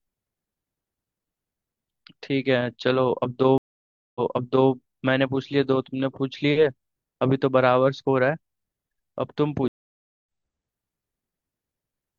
ठीक है चलो अब दो मैंने पूछ लिए दो तुमने पूछ लिए अभी तो बराबर स्कोर है अब तुम पूछो